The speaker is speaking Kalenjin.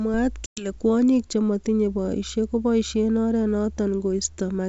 Mwaat kwonyik che matinye boishek koboishe oret notok koiste